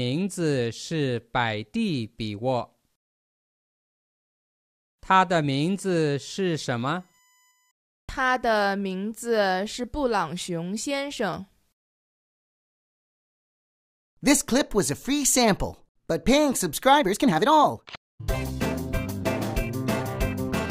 名字是百地比沃。他的名字是什么？他的名字是布朗熊先生。This clip was a free sample, but paying subscribers can have it all.